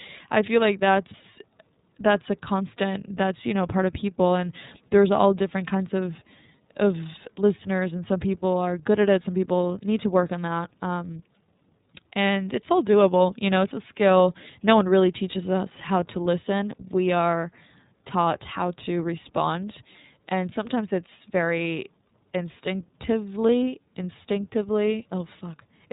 I feel like that's that's a constant that's you know part of people and there's all different kinds of of listeners and some people are good at it some people need to work on that um, and it's all doable you know it's a skill no one really teaches us how to listen we are taught how to respond and sometimes it's very instinctively instinctively oh fuck